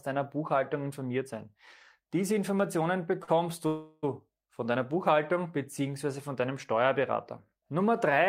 deiner Buchhaltung informiert sein. Diese Informationen bekommst du von deiner Buchhaltung bzw. von deinem Steuerberater. Nummer drei: